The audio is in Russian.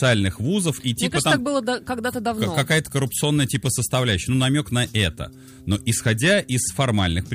провинциальных вузов и Мне типа кажется, там... так было да, когда-то давно. Какая-то коррупционная типа составляющая. Ну, намек на это. Но исходя из формальных